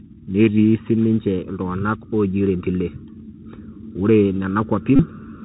,netii siniche iltunganak oji rendile. ore nena kwapin